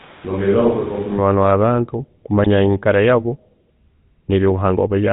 nogezaaho kunywaana abantu, kumanya enyikara yabo nebyobuhangwa